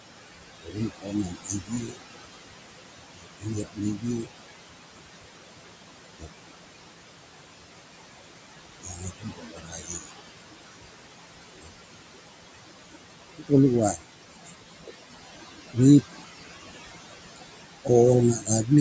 Kogun ko ngam keivie. ngam keinir kmivie tok. A ngaiting to mkor a ye tok. O tgoluk vang. Ireip o ool ngaka vle.